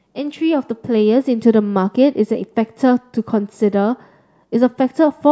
entry of the players into the market is a factor to consider is a factor for